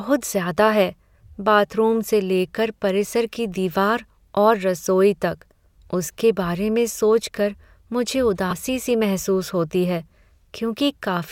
बहुत ज़्यादा है, बाथरूम से लेकर परिसर की दीवार और रसोई तक, उसके बारे में सोच कर मुझे उदासी सी महसूस होती है क्योंकि काफी